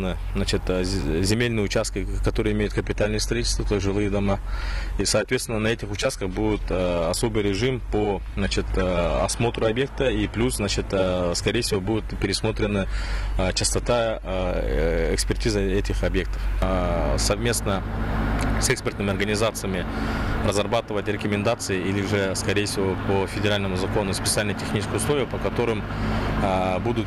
значит, земельные участки, которые имеют капитальное строительство, то есть жилые дома. И, соответственно, на этих участках будет особый режим по значит, осмотру объекта и плюс, значит, скорее всего, будет пересмотрена частота экспертизы этих объектов. Совместно с экспертными организациями разрабатывать рекомендации или же, скорее всего, по федеральному закону специальные технические условия, по которым а, будут